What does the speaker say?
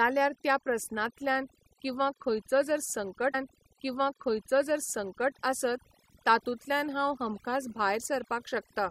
जाल्यार त्या प्रस्नांतल्यान किंवा खंयचो जर संकट आसत तातूंतल्यान हांव हमखास भायर सरपाक शकता